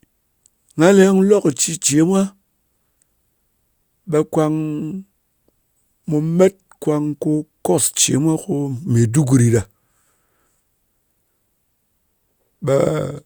gha leng lokaci ci mwa, ɓa kwang mu mat kwang nko cos ce mwak ko maiduguri ɗa, ɓa'a